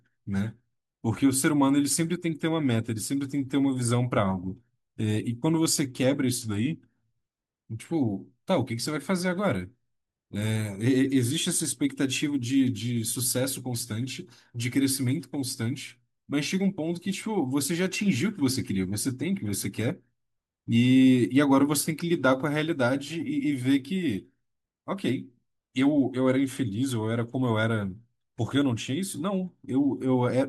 né? Porque o ser humano, ele sempre tem que ter uma meta, ele sempre tem que ter uma visão para algo. É, e quando você quebra isso daí, tipo, tá, o que que você vai fazer agora? É, e- e- existe essa expectativa de, de sucesso constante, de crescimento constante, mas chega um ponto que, tipo, você já atingiu o que você queria, você tem o que você quer, e, e agora você tem que lidar com a realidade e, e ver que Ok. Eu, eu era infeliz, eu era como eu era porque eu não tinha isso? Não. Eu, eu, é-